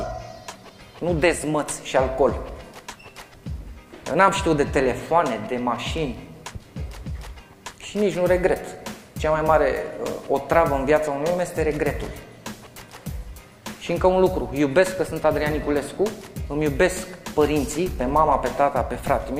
Nu dezmăți și alcool. Eu n-am știut de telefoane, de mașini și nici nu regret. Cea mai mare uh, o travă în viața unui om este regretul. Și încă un lucru, iubesc că sunt Adrian Niculescu, îmi iubesc părinții, pe mama, pe tata, pe fratele